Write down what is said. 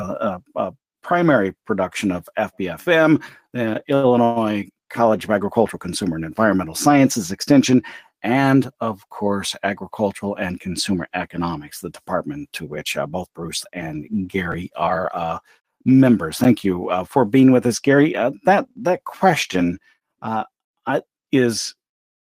uh, a, primary production of FBFM, uh, Illinois College of Agricultural, Consumer, and Environmental Sciences Extension, and of course, Agricultural and Consumer Economics, the department to which uh, both Bruce and Gary are uh, members. Thank you uh, for being with us, Gary. Uh, that that question uh, is